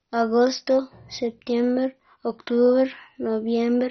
agosto, septiembr, octubr, nobiembr,